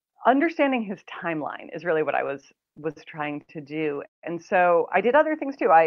understanding his timeline is really what I was was trying to do, and so I did other things too. I